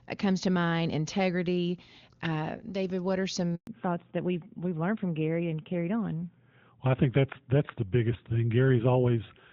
uh, comes to mind, integrity. Uh, David, what are some thoughts that we've we've learned from Gary and carried on? Well, I think that's that's the biggest thing. Gary's always,